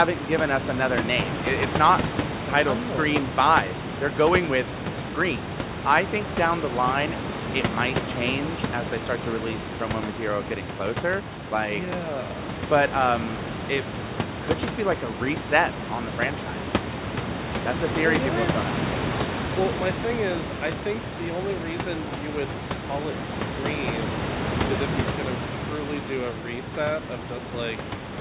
haven't given us another name. it's not titled oh. Scream Five. They're going with Scream. I think down the line it might change as they start to release promo material getting closer. Like, yeah. But um, it could just be like a reset on the franchise. That's a theory well, people have thrown out. Well, my thing is, I think the only reason you would call it Scream is if you were going to truly do a reset of just like